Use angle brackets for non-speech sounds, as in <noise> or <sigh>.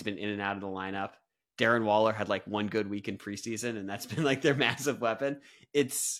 been in and out of the lineup. Darren Waller had like one good week in preseason, and that's <laughs> been like their massive weapon. It's